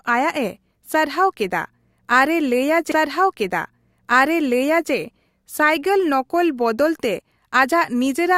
ᱟᱭᱟᱜᱼᱮ ᱥᱟᱨᱦᱟᱣ ᱠᱮᱫᱟ ᱟᱨ ᱮ ᱞᱟᱹᱭᱟ ᱡᱮ ᱥᱟᱭᱜᱚᱞ ᱱᱚᱠᱚᱞ ᱵᱚᱫᱚᱞ ᱛᱮ ᱟᱡᱟᱜ ᱱᱤᱡᱮᱨᱟᱜ